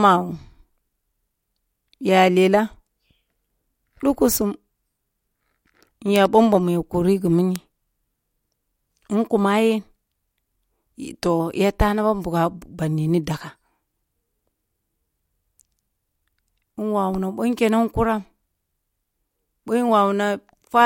ma wun ya lela ɗukusum nya ɓom bamu nkur ghi mini, nkum a yen toh ya tah na bam ban a bandi ni dagha, nwawuna boh keneang kuram, ɓboh nwawuna fwa